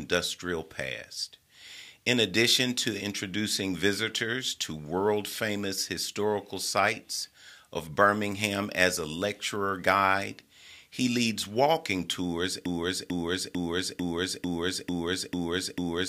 industrial past. In addition to introducing visitors to world famous historical sites of Birmingham as a lecturer guide, he leads walking tours